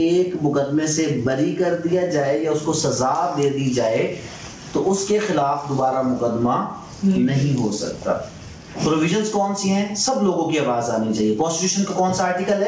एक मुकदमे से बरी कर दिया जाए या उसको सजा दे दी जाए तो उसके खिलाफ दोबारा मुकदमा नहीं हो सकता प्रोविजंस कौन सी हैं सब लोगों की आवाज आनी चाहिए कॉन्स्टिट्यूशन का कौन सा आर्टिकल